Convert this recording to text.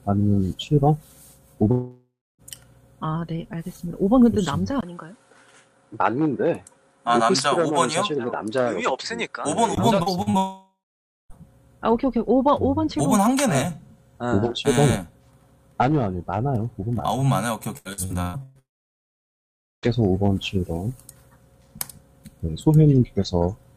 아니면 7번? 5번 아, 네, 알겠습니다. 5번 근데 좋습니다. 남자 아닌가요? 맞는데 아 남자 5번이요? 사 남자 의미 없으니까. 5번 5번 너 5번 아 오케이 오케이 5번 5번 7번 5번 한 개네. 아, 5번 7번 예. 아니요 아니요 많아요 5번 많아요 5번 아, 많아요. 오케이 오케이 알겠습니다. 5번 7번 네, 소혜님께서